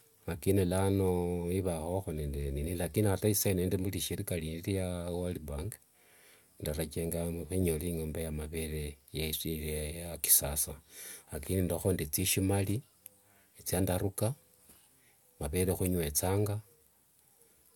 lakini laano nivakhakho lakini ata isaino ndimuli shirika lindi lia worldbank khenyole ingombe yamavere yakisasa. Lakini ndikho nende yethishimali ethia ndaruka, mavere khunywethanga.